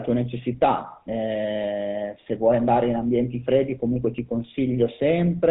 tue necessità. Eh, se vuoi andare in ambienti freddi, comunque ti consiglio sempre